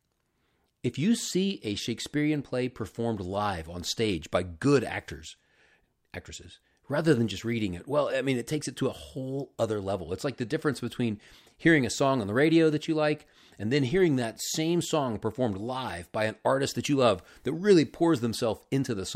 If you see a Shakespearean play performed live on stage by good actors, actresses, rather than just reading it. Well, I mean, it takes it to a whole other level. It's like the difference between hearing a song on the radio that you like and then hearing that same song performed live by an artist that you love that really pours themselves into the